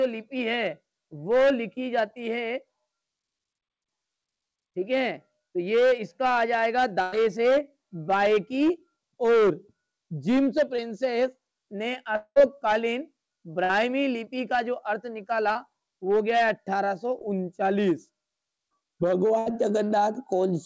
जो लिपि है वो लिखी जाती है ठीक है तो ये इसका आ जाएगा दाहे से बाए की ओर जिम्स प्रिंसेस ने अशोक कालीन ब्राह्मी लिपि का जो अर्थ निकाला वो गया अठारह भगवान जगन्नाथ कौन